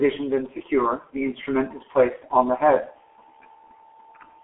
positioned and secure, the instrument is placed on the head.